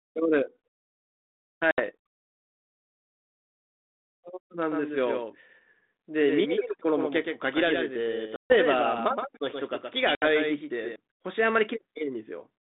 なので、はい。そうなんですよ。で、見えるところも結構限られてて、例えば、満月の日とか月が明るい日って、星あんまり綺麗に見えないんですよ。